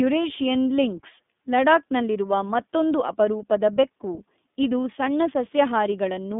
Eurasian lynx ಲಡಾಕ್‌ನಲ್ಲಿರುವ ಮತ್ತೊಂದು ಅಪರೂಪದ ಬೆಕ್ಕು, ಇದು ಸಣ್ಣ ಸಸ್ಯಹಾರಿಗಳನ್ನು